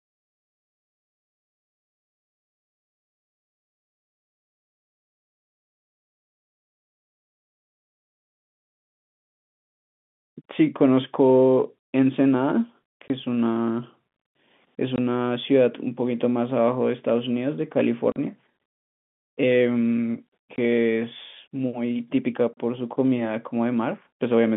Sí, conozco Ensenada, que es una, es una ciudad un poquito más abajo de Estados Unidos, de California, em, que es muy típica por su comida como de mar, pues obviamente